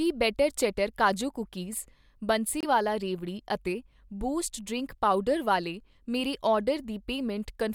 ਕੀ better chatter kaju cookies Bansiwala ਰੇਵੜੀ ਅਤੇ boost drink powder ਵਾਲੇ ਮੇਰੇ ਆਰਡਰ ਦੀ ਪੇਮੈਂਟ